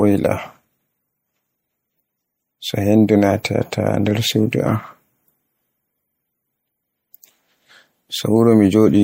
woyla, so hendu natata nder suudu am. So wuro mi jo